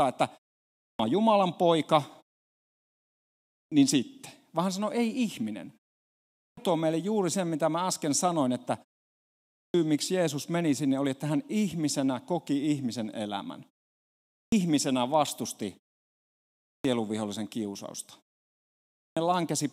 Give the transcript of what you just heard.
että oon Jumalan poika, niin sitten. Vaan hän sanoo, ei ihminen. kertoo meille juuri sen, mitä mä äsken sanoin, että syy, miksi Jeesus meni sinne, oli, että hän ihmisenä koki ihmisen elämän. ihmisenä vastusti sielunvihollisen kiusausta. lankesi